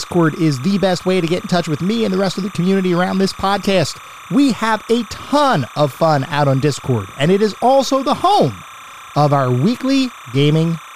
Discord is the best way to get in touch with me and the rest of the community around this podcast. We have a ton of fun out on Discord, and it is also the home of our weekly gaming